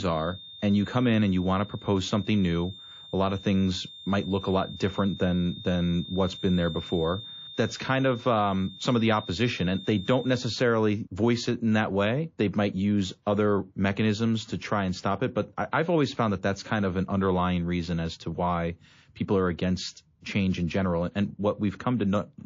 are, and you come in and you want to propose something new. A lot of things might look a lot different than than what's been there before that's kind of um, some of the opposition. And they don't necessarily voice it in that way. They might use other mechanisms to try and stop it. But I, I've always found that that's kind of an underlying reason as to why people are against change in general. And what we've come to no-